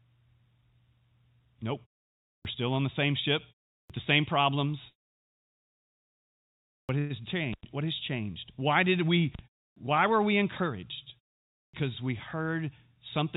Nope. We're still on the same ship with the same problems. What has changed? What has changed? Why did we why were we encouraged? Because we heard something